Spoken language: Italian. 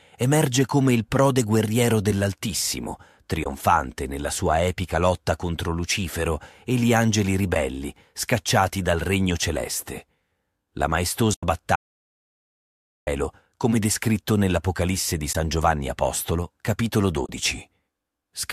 emerge come il prode guerriero dell'Altissimo, trionfante nella sua epica lotta contro Lucifero e gli angeli ribelli, scacciati dal regno celeste. La maestosa battaglia cielo, come descritto nell'Apocalisse di San Giovanni Apostolo, capitolo 12.